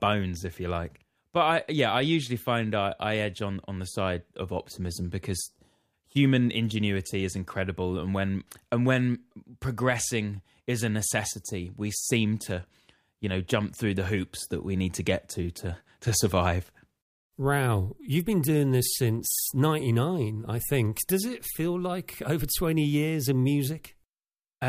bones, if you like. But I, yeah, I usually find I, I edge on on the side of optimism because human ingenuity is incredible and when and when progressing is a necessity we seem to you know jump through the hoops that we need to get to to to survive Wow, you've been doing this since 99, I think. Does it feel like over 20 years in music? Uh,